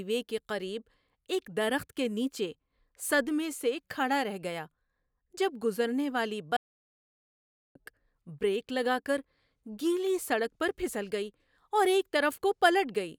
وے کے قریب ایک درخت کے نیچے صدمے سے کھڑا رہ گیا جب گزرنے والی بس بریک لگا کر گیلی سڑک پر پھسل گئی اور ایک طرف کو پلٹ گئی۔